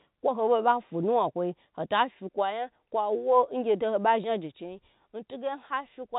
kwo ho bo ba funuwa chei hola fi aya gye ado ho ba shaje che tige ha fikwa